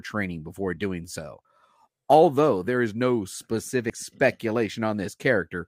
training before doing so. Although there is no specific speculation on this character,